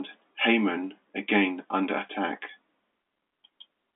"Hyman" again under attack.